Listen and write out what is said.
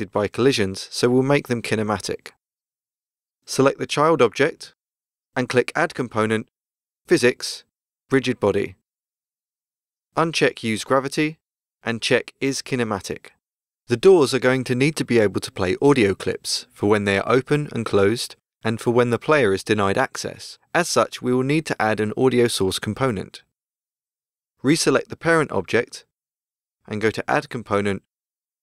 by collisions, so we'll make them kinematic. Select the child object and click Add Component, Physics, Rigid Body. Uncheck Use Gravity and check is kinematic. The doors are going to need to be able to play audio clips for when they are open and closed and for when the player is denied access. As such, we will need to add an audio source component. Reselect the parent object and go to Add Component,